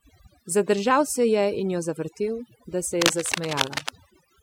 Zadržal se je in jo zavrtel, da se je zasmejala.